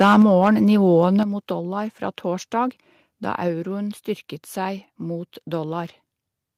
morgen nivåene mot dollar fra torsdag, da euroen styrket seg mot dollar.